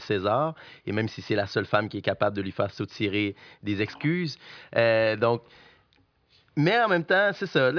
César, et même si c'est la seule femme qui est capable de lui faire soutirer des excuses. donc, mais en même temps, c'est ça.